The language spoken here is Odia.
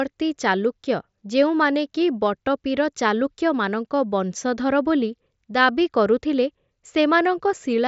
ଚାଲୁକ୍ୟ, ଯେଉଁମାନେ କି ବଟପୀର ଚାଲୁକ୍ୟମାନଙ୍କ ବଂଶଧର ବୋଲି ଦାବି କରୁଥିଲେ, ସେମାନଙ୍କ